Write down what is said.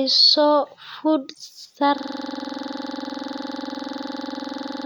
soo food saartay